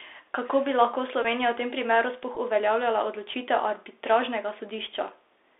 Kako bi lahko Slovenija v tem primeru sploh uveljavljala odločitev arbitražnega sodišča?